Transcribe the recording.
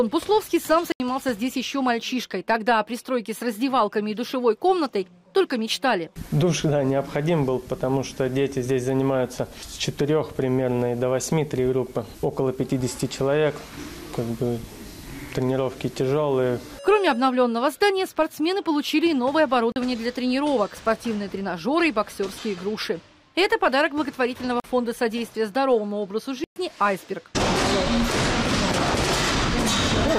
Пусловский сам занимался здесь еще мальчишкой. Тогда о пристройке с раздевалками и душевой комнатой только мечтали. Душ, да, необходим был, потому что дети здесь занимаются с четырех примерно и до восьми, три группы, около 50 человек. Как бы тренировки тяжелые. Кроме обновленного здания, спортсмены получили и новое оборудование для тренировок – спортивные тренажеры и боксерские груши. Это подарок благотворительного фонда содействия здоровому образу жизни «Айсберг».